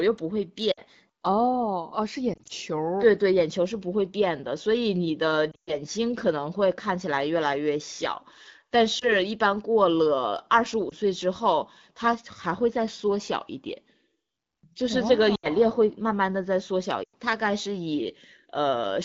又不会变。哦哦，是眼球，对对，眼球是不会变的，所以你的眼睛可能会看起来越来越小，但是，一般过了二十五岁之后，它还会再缩小一点，就是这个眼裂会慢慢的在缩小，大概是以呃